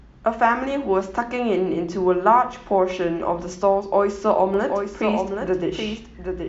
a family who was tucking in into a large portion of the stall's oyster omelette praised the dish